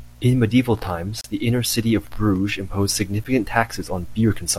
In medieval times, the inner city of Bruges imposed significant taxes on beer